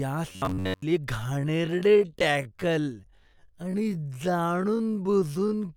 त्या सामन्यातले घाणेरडे टॅकल आणि जाणूनबुजून